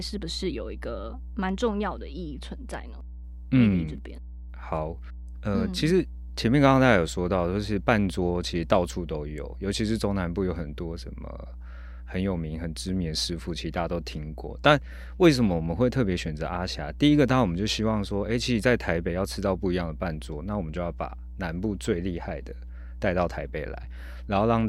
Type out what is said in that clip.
是不是有一个蛮重要的意义存在呢？嗯，这边好，呃，其实前面刚刚大家有说到，就是半桌其实到处都有，尤其是中南部有很多什么很有名、很知名的师傅，其实大家都听过。但为什么我们会特别选择阿霞？第一个，当然我们就希望说，哎，其实在台北要吃到不一样的半桌，那我们就要把。南部最厉害的带到台北来，然后让